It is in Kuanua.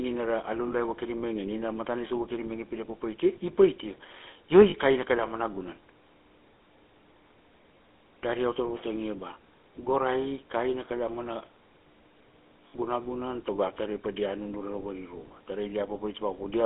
nina ra a Luluai vakiri mainge. Nina a matanitu vakiri mainge pi na papaitia, i paitia. Io i kaina nada mana gunan. Dari ba iau tar vatang ia ba, go ra e i kaina kada mana gunagunan tago a tarai padia nunure ra variru. Tarai dia papait vakuku. Dia